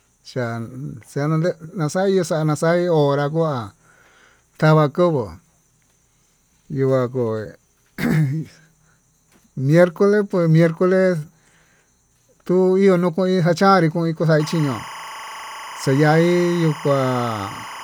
chande ian xaí ixa'a naxaí ho nrakua xava'a kovo'o yuá ko'e, ejen miercoles pues miercoles tuu iho o'o kin xachanri kuin, koxai chiño'o xayaí yuu kuá